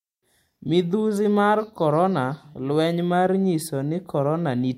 Midhusi mar korona: Lweny mar nyiso ni Korona